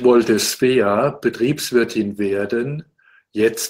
wollte Svea Betriebswirtin werden, jetzt